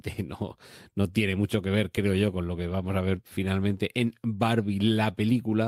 no, tiene mucho que ver, creo yo, con lo que vamos a ver finalmente en Barbie, la película